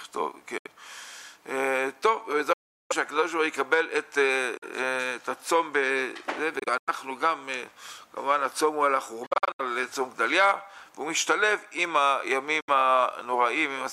לכתוב, כן. טוב, בעזרת שהקדוש ברוך הוא יקבל את, את הצום בזה, ואנחנו גם, כמובן הצום הוא על החורבן, על צום גדליה, והוא משתלב עם הימים הנוראים, עם